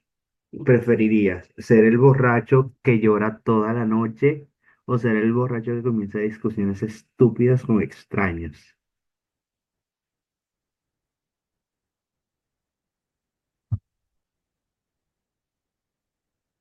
¿preferirías ser el borracho que llora toda la noche o ser el borracho que comienza discusiones estúpidas con extraños?